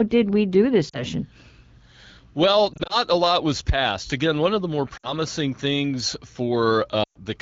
did we do this session? Well, not a lot was passed. Again, one of the more promising things for uh, the